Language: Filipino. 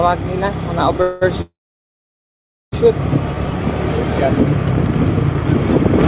Tawag nila. Na overshoot. Overshot.